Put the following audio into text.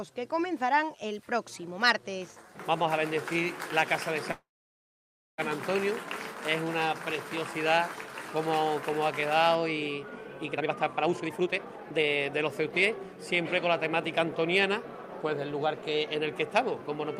que comenzarán el próximo martes. Vamos a bendecir la casa de San Antonio, es una preciosidad como, como ha quedado y, que también va a estar para uso y disfrute de, de los ceutíes, siempre con la temática antoniana pues del lugar que, en el que estamos, como no puede